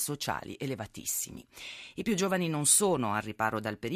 sociali elevatissimi. I più giovani non sono al riparo dal